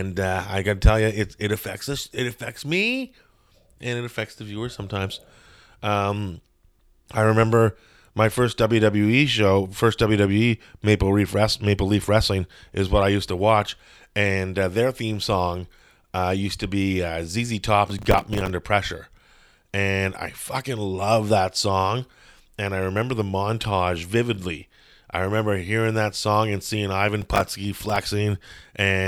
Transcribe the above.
uh, I got to tell you, it it affects us. It affects me, and it affects the viewers sometimes. Um, I remember my first WWE show, first WWE Maple Leaf Wrestling, Maple Leaf Wrestling is what I used to watch, and uh, their theme song uh, used to be ZZ uh, Top's "Got Me Under Pressure." And I fucking love that song and I remember the montage vividly. I remember hearing that song and seeing Ivan Putski flexing, and